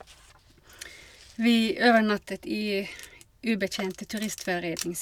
Vi overnattet i ubetjente turistforeningshytter.